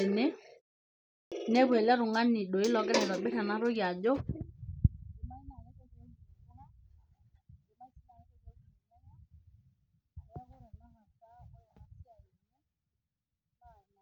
tene naa inepu eletungani ogira aitobir enatoki ajo